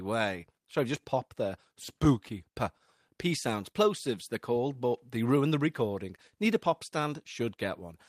way. Sorry, just pop there. Spooky. Puh. P sounds, plosives they're called, but they ruin the recording. Need a pop stand? Should get one.